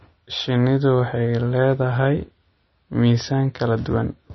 Shinnidu waxay leedahay miisaan kala duwan.